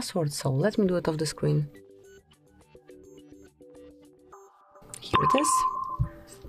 password, so let me do it off the screen. Here it is.